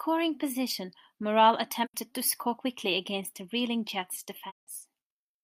scoring position, Morrall attempted to score quickly against a reeling Jets defense.